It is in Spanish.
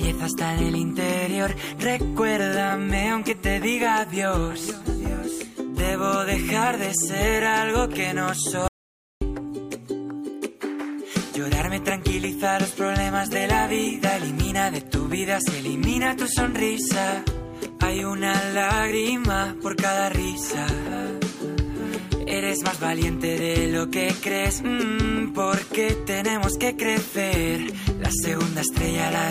está en el interior. Recuérdame aunque te diga adiós. Debo dejar de ser algo que no soy. Llorarme tranquiliza los problemas de la vida. Elimina de tu vida, se elimina tu sonrisa. Hay una lágrima por cada risa eres más valiente de lo que crees. Mm, porque tenemos que crecer. La segunda estrella a la